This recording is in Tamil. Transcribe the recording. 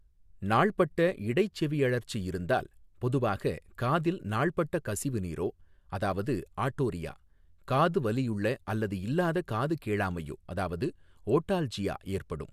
நாள்பட்ட இடைச்செவியழற்சி இருந்தால் பொதுவாக காதில் நாள்பட்ட கசிவுநீரோ அதாவது ஆடோரியா, காது வலியுள்ள அல்லது இல்லாத காது கேளாமையோ அதாவது ஓடால்ஜியா ஏற்படும்.